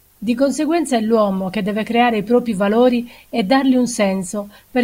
Di conseguenza è l'uomo che deve creare i propri valori e dargli un senso perché